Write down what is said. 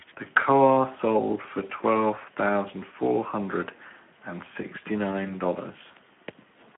The car sold for twelve thousand four hundred and sixty nine dollars.